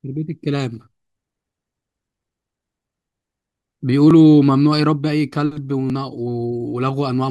تربيه الكلاب بيقولوا ممنوع يربي اي كلب ون- و- ولغوا انواع